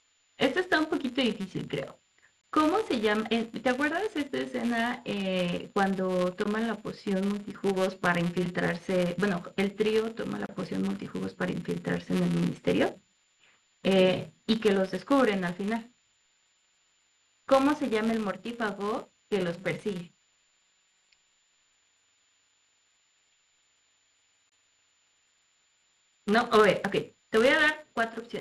esto está un poquito difícil, creo. ¿Cómo se llama? eh, ¿Te acuerdas esta escena eh, cuando toman la poción multijugos para infiltrarse? Bueno, el trío toma la poción multijugos para infiltrarse en el ministerio eh, y que los descubren al final. ¿Cómo se llama el mortífago que los persigue? No, a ver, ok, te voy a dar cuatro